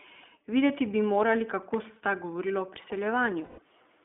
Videti bi morali, kako sta govorila o priseljevanju!